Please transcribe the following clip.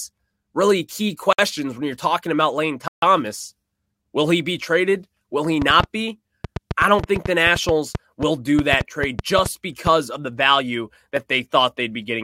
really key questions when you're talking about Lane Thomas, will he be traded? Will he not be? I don't think the Nationals will do that trade just because of the value that they thought they'd be getting